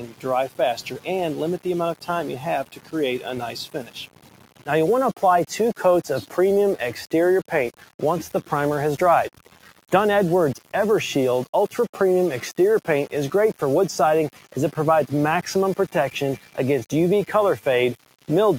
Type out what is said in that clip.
dry faster and limit the amount of time you have to create a nice finish. Now you'll want to apply two coats of premium exterior paint once the primer has dried. Dunn Edwards EverShield Ultra Premium Exterior Paint is great for wood siding as it provides maximum protection against UV color fade, mildew,